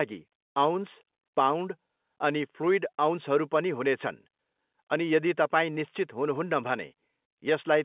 लागि 'ounce', 'pound' अनि 'fluid अउन्सहरू' पनि हुनेछन्, अनि यदि तपाईँ निश्चित हुनुहुन्न भने यसलाई